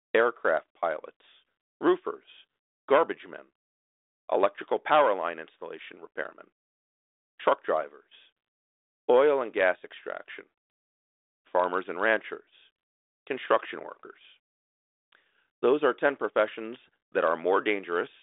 aircraft pilots, roofers, garbage men, electrical power line installation repairmen, truck drivers, oil and gas extraction, farmers and ranchers, construction workers. Those are 10 professions that are more dangerous